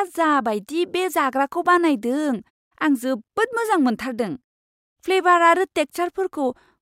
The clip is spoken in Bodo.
जा बायदि बे जाग्राखौ बानायदों, आं जोबोद मोजां मोनथारदों, फ्लेभार आरो टेक्सारफोरखौ